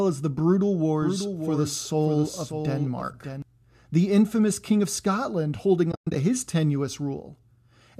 as the brutal wars for the soul of Denmark, the infamous King of Scotland holding on to his tenuous rule,